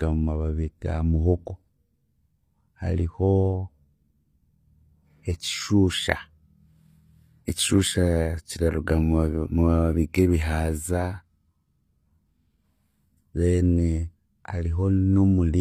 mumababi ga muhogo, hariho ekishuusha, ekishuusha kiraruga mu mababi mumababi g'ebihaaza then hariho n'omuriri,